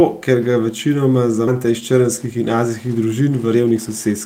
ker gre večinoma za fante iz črnskih in azijskih družin v revnih soseskah?